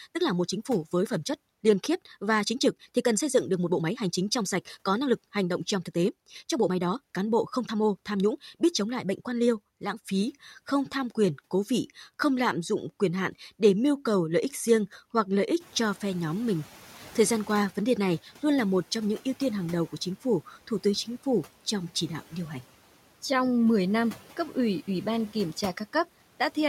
tức là một chính phủ với phẩm chất liêm khiết và chính trực thì cần xây dựng được một bộ máy hành chính trong sạch, có năng lực hành động trong thực tế. Trong bộ máy đó, cán bộ không tham ô, tham nhũng, biết chống lại bệnh quan liêu, lãng phí, không tham quyền, cố vị, không lạm dụng quyền hạn để mưu cầu lợi ích riêng hoặc lợi ích cho phe nhóm mình. Thời gian qua, vấn đề này luôn là một trong những ưu tiên hàng đầu của chính phủ, Thủ tướng Chính phủ trong chỉ đạo điều hành. Trong 10 năm, cấp ủy, ủy ban kiểm tra các cấp đã thi